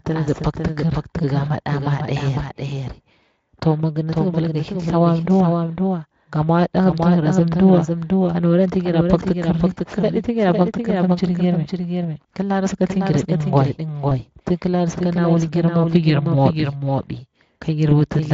e sinta lada pekti kir kiga madama da yore, to mi gira ti gi pila ga hir thewa mdiwa ga da hirim ta hir a tsi mdiwa ka nawari enti gira pakti kir ri sakaɗi ti gira pakti kir ke mjir girbi, kilara saka tin gira ɗi gwiyi, tin kilara saka ma nɗa wulgir apa gir su mwabi ka gir wuti thu